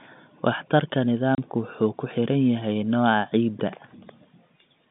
Waxtarka nidaamku wuxuu ku xiran yahay nooca ciidda.